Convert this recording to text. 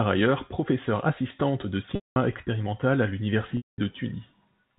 ailleurs professeure assistante de cinéma expérimental à l'université de Tunis.